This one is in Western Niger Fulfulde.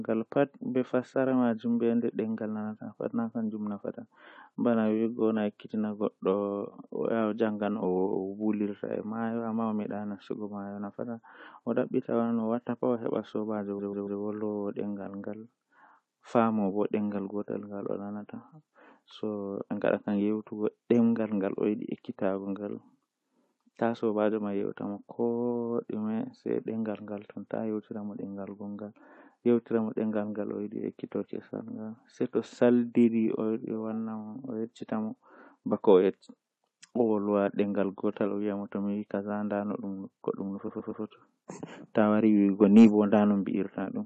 kala goɗɗo fuu wawan nyamugo nden to onyami wawan vela mo.